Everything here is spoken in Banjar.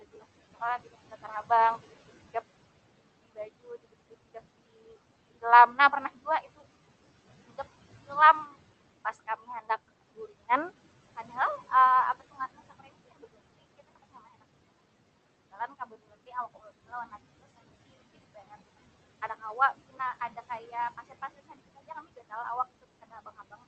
jeas kaytu kalo? Tiba- tiba tarabang, tiba- tiba hinggap di baju, tiba- tiba hinggap di tilam. Nah pernah jua itu hinggap di tilam pas kami handak guringan. Padahal apa tu ngarannya saprainya hanyar baganti kaytu nah pas kami handak guringan. Napa inya jadi gatalan, kabatulan te awak ulun ni laki ulun sensitif banar kaytu nah. Kada kawa pina ada kaya pasir- pasir sadikit aja kami gatalan awak tu pina bahabang- habang